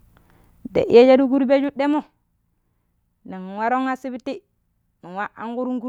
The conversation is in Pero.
nda iya shaɗu kurbemo nia waron asibiti nwa ankuru